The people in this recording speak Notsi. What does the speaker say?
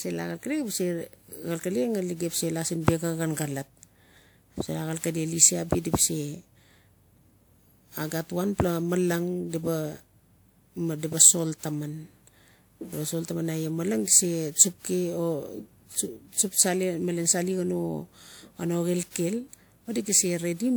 se la xalkale gem ba se xalkale nagali gem ba se la sin biaxa xhan xolot ba se la xalkale lisi abia di se a gat wanpela malang di ba di ba sol taman di na sol taman aia malang di se tsupk o tsup sali xhano xilkil o di ga se redim